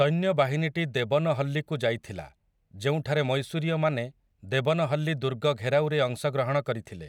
ସୈନ୍ୟବାହିନୀଟି ଦେବନହଲ୍ଲୀକୁ ଯାଇଥିଲା, ଯେଉଁଠାରେ ମୈଶୂରୀୟମାନେ ଦେବନହଲ୍ଲୀ ଦୁର୍ଗ ଘେରାଉରେ ଅଂଶଗ୍ରହଣ କରିଥିଲେ ।